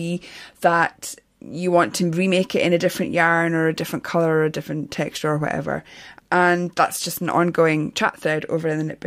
be that you want to remake it in a different yarn or a different colour or a different texture or whatever. And that's just an ongoing chat thread over in the Knit